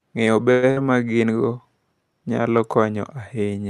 Ng'eyo ber ma gin - go nyalo konyo ahinya